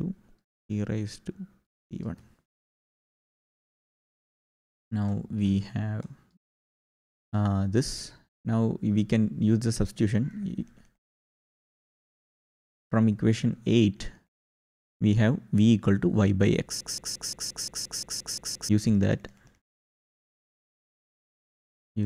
2 e raised to e1 now we have uh, this now we can use the substitution from equation 8 we have v equal to y by x using that